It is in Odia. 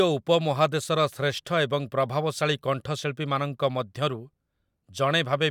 ଉପମହାଦେଶର ଶ୍ରେଷ୍ଠ ଏବଂ ପ୍ରଭାବଶାଳୀ କଣ୍ଠଶିଳ୍ପୀମାନଙ୍କ ମଧ୍ୟରୁ ଜଣେ ଭାବେ